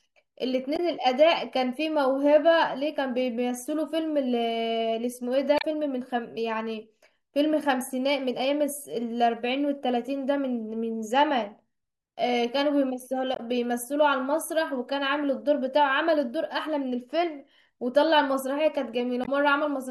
الاتنين الاداء كان فيه موهبه ليه كان بي- بيمثلوا فيلم ال- اللي اسمه ايه ده فيلم من خم... يعني فيلم خمسينات من ايام الس- الاربعين والتلاتين ده من من زمن آه، كانوا بيمثلوا بيمثلوا على المسرح وكان عامل الدور بتاعه عمل الدور احلى من الفيلم وطلع المسرحيه كانت جميله مره عمل مسرحيه